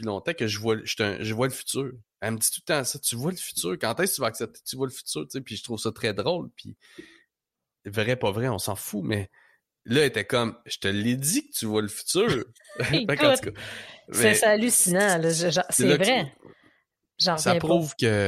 longtemps que je vois, je, je vois le futur. Elle me dit tout le temps ça. Tu vois le futur. Quand est-ce que tu vas accepter? Tu vois le futur, tu sais. Puis je trouve ça très drôle. Puis vrai, pas vrai, on s'en fout, mais là, elle était comme, je te l'ai dit que tu vois le futur. c'est hallucinant, c'est vrai ça prouve que